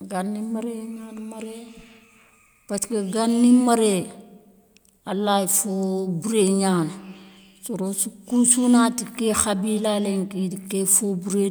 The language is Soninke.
gani méréyé gnani méréyé, passeu gani méréyé, alay fo bouré gnana sorossou koussou nati ké khabila linki idi ké foubé